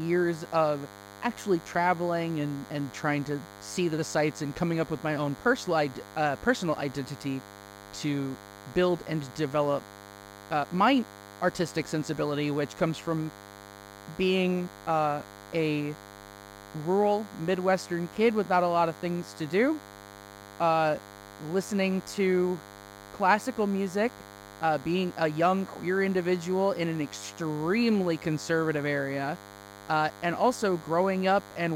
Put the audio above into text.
years of actually traveling and, and trying to see the sites and coming up with my own personal, uh, personal identity to build and develop uh, my artistic sensibility, which comes from being uh, a rural Midwestern kid with not a lot of things to do, uh, listening to classical music, uh, being a young queer individual in an extremely conservative area, uh, and also growing up and